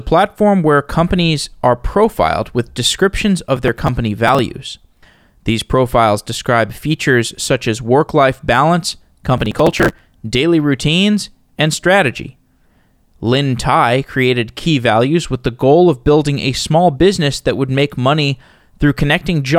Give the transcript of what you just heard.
platform where companies are profiled with descriptions of their company values. These profiles describe features such as work life balance, company culture, daily routines, and strategy. Lynne Tye created Key Values with the goal of building a small business that would make money through connecting